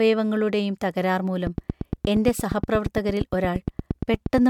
അവയവങ്ങളുടെയും തകരാർ മൂലം എന്‍റെ സഹപ്രവർത്തകരിൽ ഒരാൾ പെട്ടെന്ന്